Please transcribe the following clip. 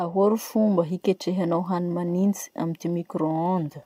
Ahoa ro fomba hiketrehanao hany manitsy amy ty micro-ondes?